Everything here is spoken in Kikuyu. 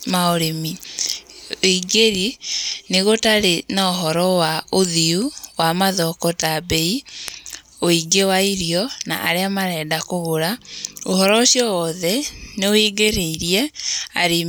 ma ũrĩmi. Ũingĩri nĩ gũtarĩ na ũhoro wa ũthiu wa mathoko ta mbei, ũingĩ wa irio na arĩa marenda kũgũra. Ũhoro ũcio wothe nĩ ũingĩrĩirie arĩmi